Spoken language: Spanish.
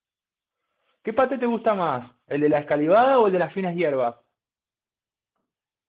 ¿Qué paté te gusta más, el de escalivada o el de finas hierbas?